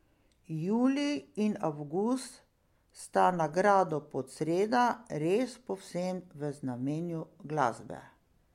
Julij in avgust sta na gradu Podsreda res povsem v znamenju glasbe.